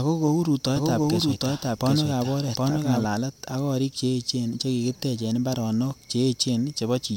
ko kou rutoetab kesweita, bonwek ab oret ak ngalalet ak gorik che echen che kikitech en imbaronok che echen chebo